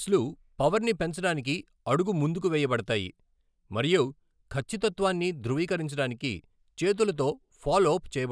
పాస్లు పవర్ని పెంచడానికి అడుగు ముందుకు వేయబడతాయి మరియు కచ్చితత్త్వాన్ని ధృవీకరించడానికి చేతులతో ఫాలోప్